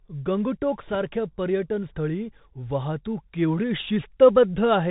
गंगटोकसारख्या पर्यटन स्थळी वाहतूक केवढी शिस्तबद्ध आहे